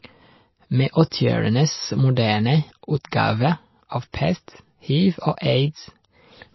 Med åttiårenes moderne utgave av pest, hiv og aids,